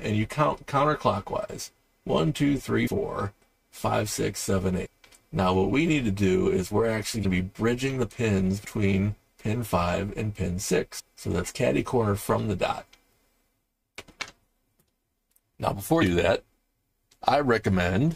and you count counterclockwise. 1, 2, 3, 4, 5, 6, 7, 8. Now what we need to do is we're actually to be bridging the pins between pin 5 and pin 6. So that's caddy corner from the dot. Now, before do that, I recommend